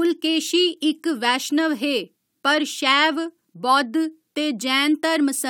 पुलकेशी इक वैश्णव हे, पर शैव, बौद्ध ते जैन धर्म